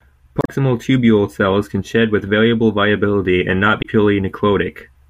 Proximal tubule cells can shed with variable viability and not purely "necrotic".